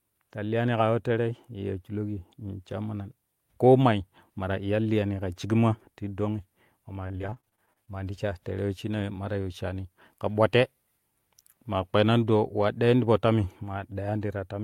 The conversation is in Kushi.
ta liyani kaa wo terei ye shuloƙki in sha ko mai ma ta iya liyani ka shikona don mamaliya man ti sha tere wesshina ye ma ta yila shaani ka bwatte maa kpɛɛnan doo uwa ɗeen ti po tami maa ɗeeyan ti ta tami